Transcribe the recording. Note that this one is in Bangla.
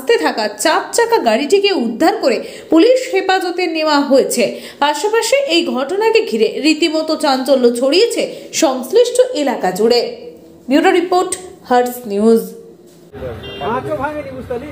থাকা চার চাকা গাড়িটিকে উদ্ধার করে পুলিশ হেফাজতে নেওয়া হয়েছে পাশাপাশি এই ঘটনাকে ঘিরে রীতিমতো চাঞ্চল্য ছড়িয়েছে সংশ্লিষ্ট এলাকা জুড়ে ব্যুরো রিপোর্ট হার্স নিউজ